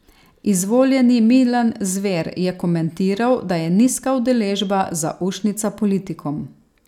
Izvoljeni Milan Zver je komentiral, da je nizka udeležba zaušnica politikom.